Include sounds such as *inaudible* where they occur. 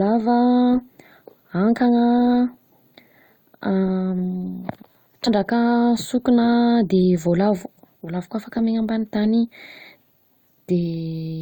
bibilava an, ankana an, *hesitation* trandraka, sokona de voalavo, voalavo koa afaka miaina ambany tany, de